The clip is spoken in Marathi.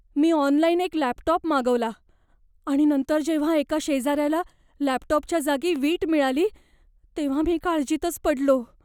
मी ऑनलाईन एक लॅपटॉप मागवला आणि नंतर जेव्हा एका शेजाऱ्याला लॅपटॉपच्या जागी वीट मिळाली तेव्हा मी काळजीतच पडलो.